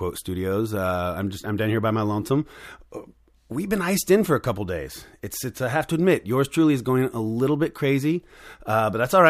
Quote Studios. Uh, I'm just I'm down here by my lonesome. We've been iced in for a couple days. It's it's I have to admit, yours truly is going a little bit crazy, uh, but that's all